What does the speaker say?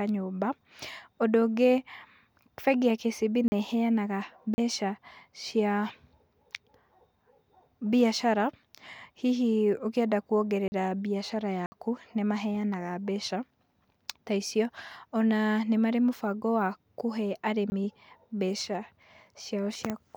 nyũmba. Ũndũ ũngĩ, bengi ya KCB nĩĩheanaga mbeca cia mbiacara hihi ũkĩenda kũongerera mbiacara yakũ, nĩmaheanaga mbeca ta icio, ona nĩ marĩ mũbango wa kũhe arĩmi mbeca ciao cia